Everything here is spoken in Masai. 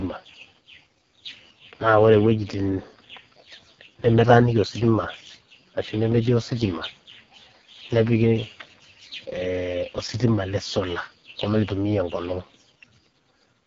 naa ore ewueji nimitaaniki ositima nepiki ee ositima le sol kulo oitumiya enkolong